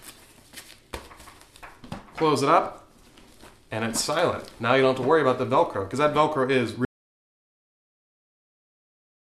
Close it up and it's silent. Now you don't have to worry about the Velcro because that Velcro is really